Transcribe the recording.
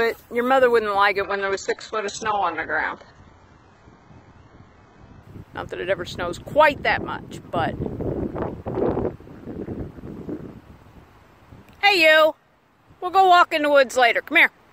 but your mother wouldn't like it when there was six foot of snow on the ground. Not that it ever snows quite that much, but. Hey, you. We'll go walk in the woods later. Come here.